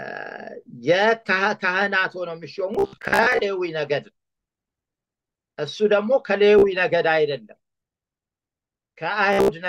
የካህናት ሆነው የሚሾሙት ከሌዊ ነገድ እሱ ደግሞ ከሌዊ ነገድ አይደለም ከአይሁድ